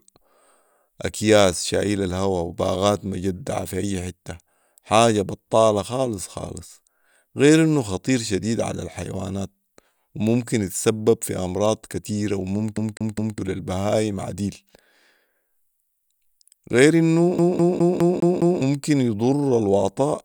اكياس شايلها الهواء وباغات مجدعه في اي حته حاجه بطاله خالص خالص غير انه خطير شديد علي الحيوانات وممكن يتسبب في امراض كتيره وممكن يكتل البهايم عديل غير انه ممكن يضر الواطه